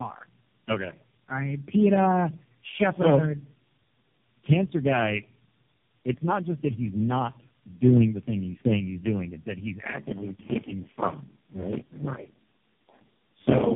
far? Okay. All right. PETA, Shepherd. So, Cancer guy, it's not just that he's not doing the thing he's saying he's doing, it's that he's actively taking from, right? Right. So